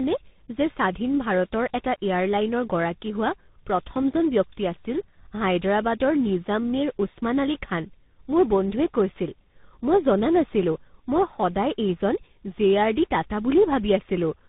যে স্বাধীন ভাৰতৰ এটা এয়াৰলাইনৰ গৰাকী হোৱা প্ৰথমজন ব্যক্তি আছিল হায়দৰাবাদৰ নিজাম মিৰ ওছমান আলী খান?, মোৰ বন্ধুৱে কৈছিল। "মই জনা নাছিলোঁ। মই সদায় এইজন জে.আৰ.ডি. টাটা বুলিয়েই ভাবি আছিলোঁ",